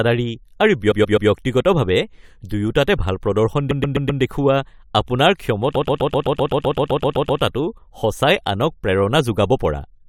পেচাদাৰী আৰু ব্যক্তিগতভাৱে দুয়োটাতে ভাল প্ৰদৰ্শন দেখুওৱা আপোনাৰ ক্ষমতাটো সঁচাই আনক প্ৰেৰণা যোগাব পৰা।